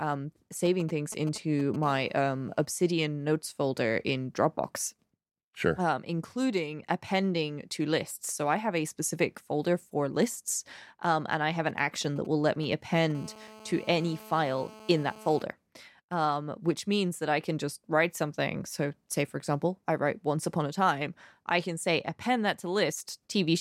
um, saving things into my um, Obsidian notes folder in Dropbox. Sure. Um, including appending to lists. So I have a specific folder for lists, um, and I have an action that will let me append to any file in that folder um, which means that I can just write something. So, say, for example, I write Once Upon a Time, I can say, append that to list TV